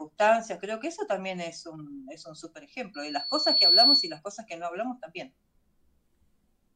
circunstancias. Creo que eso también es un, es un súper ejemplo, de las cosas que hablamos y las cosas que no hablamos también.